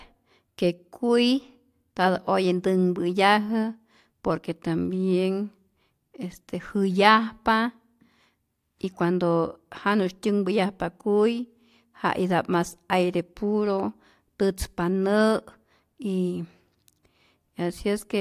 ke kuy ntatä oye ntänhpä'yajä por tambien este jäyajpa y cuando janu'sy tyänhpäyajpa kuy ja itap mas aire puro, tätzpa nä y asi es que